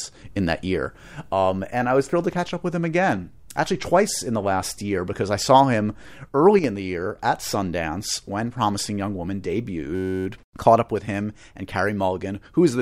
in that year. Um, and I was thrilled to catch up with him again. Actually, twice in the last year because I saw him early in the year at Sundance when Promising Young Woman debuted. Caught up with him and Carey Mulligan, who is the